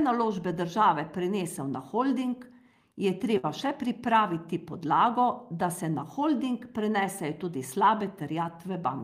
naložbe države prenesel na holding, je treba še pripraviti podlago, da se na holding prenesejo tudi slabe terjatve